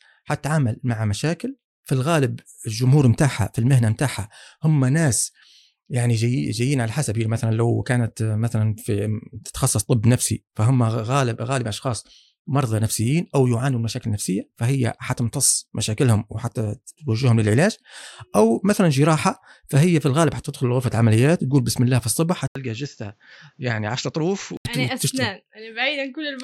حتتعامل مع مشاكل في الغالب الجمهور متاعها في المهنه متاعها هم ناس يعني جاي جايين على حسب مثلا لو كانت مثلا في تتخصص طب نفسي فهم غالب غالب اشخاص مرضى نفسيين او يعانوا من مشاكل نفسيه فهي حتمتص مشاكلهم وحتى توجههم للعلاج او مثلا جراحه فهي في الغالب حتدخل غرفه عمليات تقول بسم الله في الصبح حتلقى جثه يعني 10 طروف يعني اسنان يعني بعيدا كل